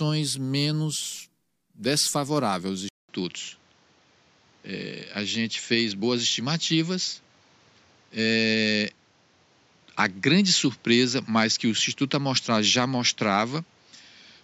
menos desfavoráveis aos institutos. É, a gente fez boas estimativas. É, a grande surpresa, mas que o Instituto Amostrar já mostrava,